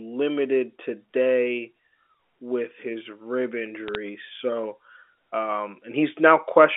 limited today with his rib injury. So, um, and he's now